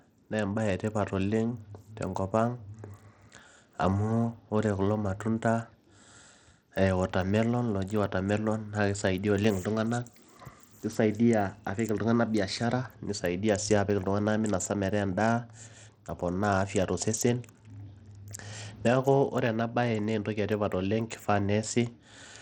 naa embaye etipat oleng tenkop ang amu ore kulo matunda ee water melon naakeisaidia oleng iltung'anak peisaidia apik iltung'anak biashara nesaidia sii apik iltung'anak meinosaa metaa endaa neponaa afya tosesen neeku ore ena baye naa entoki etipat oleng teneesi